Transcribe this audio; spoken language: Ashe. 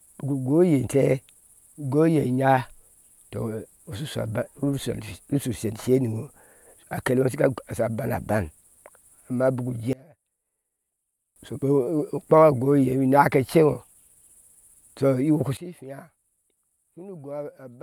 ubik ugɔɔoye enteé ni ugɔɔ oye nyáá shushu usheushe ni iŋo akele iŋo sheka asho a an aban amma bik ujea ni ukpeŋo agɔi ubin enya sha hewi iŋo shunu gɔa aban